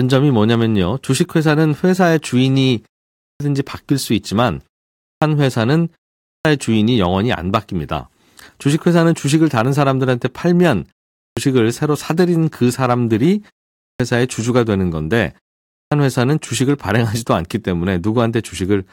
점이 뭐냐면요. 주식회사는 회사의 주인이 언제든지 바뀔 수 있지만 유한회사는 회사의 주인이 영원히 안 바뀝니다. 주식회사는 주식을 다른 사람들한테 팔면 주식을 새로 사들인 그 사람들이 회사의 주주가 되는 건데 유한회사는 주식을 발행하지도 않기 때문에 누구한테 주식을